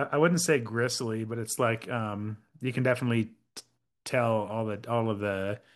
I I wouldn't say gristly, but it's like um you can definitely t- tell all the all of the